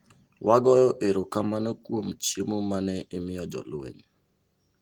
Wagoyo erokamano kuom chiemo ma ne imiyo jolweny.